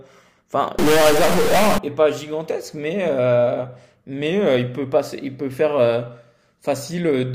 enfin, le réservoir est pas gigantesque, mais, euh, mais euh, il peut passer, il peut faire euh, facile euh,